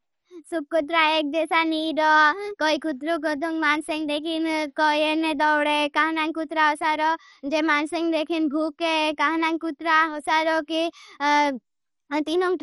सूप कुट्रा एक जेसा नीरो, कोई कुट्रो खोदों मांसेंग देखिन, कोई ये ने दोड़े। काहनां कुट्रा हुसारो, मुझे मांसेंग देखिन भूके, काहनां कुट्रा हुसारो, की तीनों